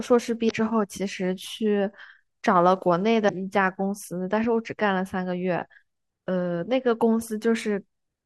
硕士毕之后，其实去找了国内的一家公司，但是我只干了三个月。呃，那个公司就是